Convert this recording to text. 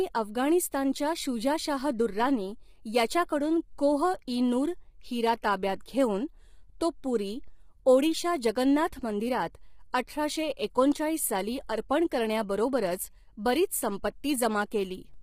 अफगाणिस्तानच्या शुजा शाह दुर्रानी याच्याकडून कोह इ नूर हिरा ताब्यात घेऊन तो पुरी, ओडिशा जगन्नाथ मंदिरात अठराशे एकोणचाळीस साली अर्पण करण्याबरोबरच, बरीच संपत्ती जमा केली.